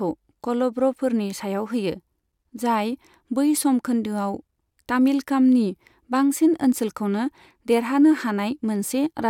कल'भ्रफोरनि सायाव होयो, जाय बै सम खोन्दोआव तामिलकामनि बांसिन ओनसोलखौनो देरहानो हानाय मोनसे